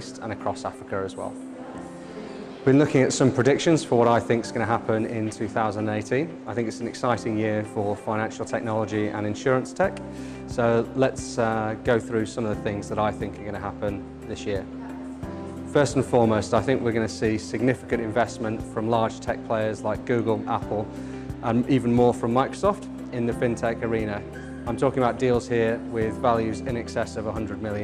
East and across Africa as well. We've been looking at some predictions for what I think is going to happen in 2018. I think it's an exciting year for financial technology and insurance tech. So let's uh, go through some of the things that I think are going to happen this year. First and foremost, I think we're going to see significant investment from large tech players like Google, Apple, and even more from Microsoft in the fintech arena. I'm talking about deals here with values in excess of 100 million